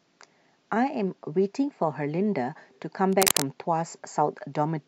I am waiting for Herlinda to come back from Tuas South a Dormitory